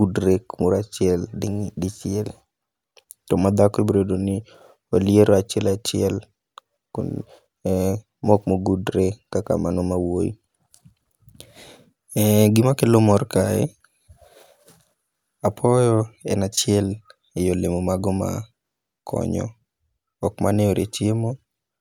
mogudre kamoro achiel dichiel. To madhako ibiro yudo ka oliero achiel achiel maok mogudre kaka mano mawuoyi. Gima kelo mor kae apoyo en achielmei olemo mago makonyo ok mana eyore chiemo